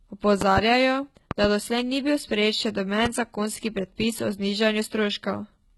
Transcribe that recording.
Opozarjajo, da doslej ni bil sprejet še noben zakonski predpis o znižanju stroškov.